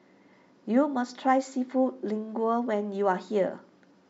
you must try Seafood Linguine when you are here